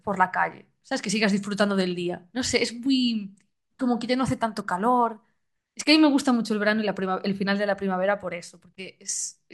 por la calle, ¿sabes? Que sigas disfrutando del día. No sé, es muy, como que ya no hace tanto calor. Es que a mí me gusta mucho el verano y la prima- el final de la primavera por eso, porque es,